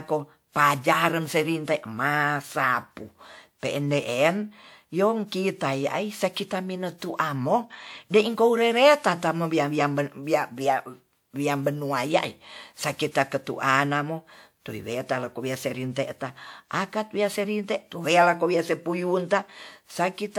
pajaren se rinte masapu pe'en de'en young kita yae ai sakita minotu amo deing ko rere tata mobia bia-bia-biabennua ya'i sakita ketu anamo towiweta leku wece rinteta akat weserinte tu weyalako wea sepuyunta sakita